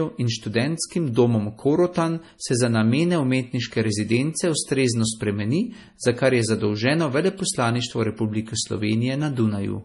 in Študentskim domom Korotan se za namene umetniške rezidence ustrezno spremeni, za kar je zadolženo Veleposlaništvo Republike Slovenije na Dunaju.